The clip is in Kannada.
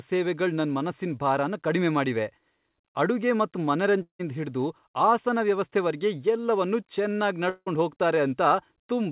ಸೇವೆಗಳ್ ನನ್ ಮನಸ್ಸಿನ್ ಬಾರನ್ ಕಡ್ಮೆ ಮಾಡಿವೆ, ಅಡುಗೆ ಮತ್ ಮನರಂಜನೆಯಿಂದ್ ಹಿಡ್ದು ಆಸನ ವ್ಯವಸ್ಥೆ ವರ್ಗೆ ಎಲ್ಲವನ್ನೂ ಚೆನ್ನಾಗ್ ಕೊಂಡ್ ಹೋಗ್ತಾರೆ ಅಂತ ತುಂಬಾ